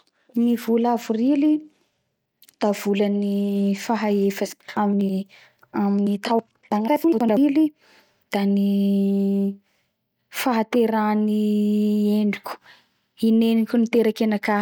Ny vola avrily da volan'ny fahefatry amin'ny tao da ny fahaterahan'i endriko. I neniko niteraky anakahy.